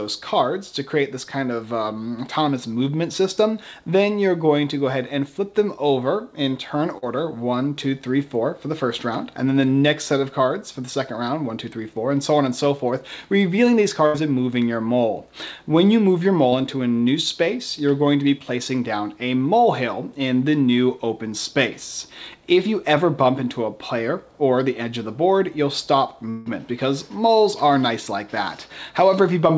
those cards to create this kind of um, autonomous movement system, then you're going to go ahead and flip them over in turn order, one, two, three, four for the first round, and then the next set of cards for the second round, one, two, three, before, and so on and so forth, revealing these cards and moving your mole. When you move your mole into a new space, you're going to be placing down a molehill in the new open space. If you ever bump into a player or the edge of the board, you'll stop movement because moles are nice like that. However, if you bump